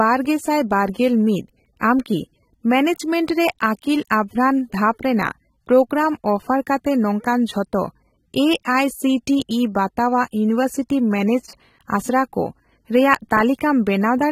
ᱵᱟᱨᱜᱮᱞ ᱢᱤᱛ ᱟᱢᱠᱤ ᱢᱮᱱᱮᱡᱢᱮᱱᱴ ᱨᱮ ᱟᱹᱠᱤᱞ ᱟᱵᱷᱨᱟᱱ ᱫᱷᱟᱯ ᱨᱮᱱᱟᱜ ᱯᱨᱳᱜᱨᱟᱢ ᱚᱯᱷᱟᱨ ᱠᱟᱛᱮ ᱱᱚᱝᱠᱟᱱ ᱡᱷᱚᱛᱚ A I C T E ᱵᱟᱛᱟᱣᱟᱜ ᱤᱭᱩᱱᱤᱣᱮᱨᱥᱤᱴᱤ ᱢᱮᱱᱮᱡᱰ ᱟᱥᱲᱟᱠᱩ ᱨᱮᱭᱟᱜ ᱛᱟᱞᱠᱟᱹᱢ ᱵᱮᱱᱟᱣ